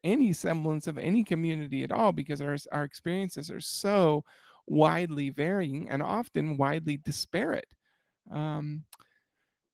any semblance of any community at all because our, our experiences are so widely varying and often widely disparate. Um,